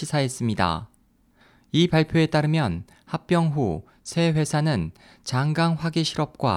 시사했습니다. 이 발표에 따르면 합병 후 새 회사는 장강 화기 실업과